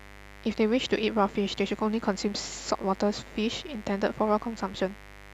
if they wish to eat raw fish they should only consume saltwater fish intended for raw consumption